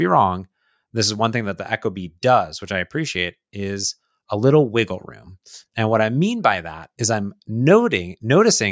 be wrong. This is one thing that the ecobee does, which I appreciate, is a little wiggle room. And what I mean by that is I'm noting noticing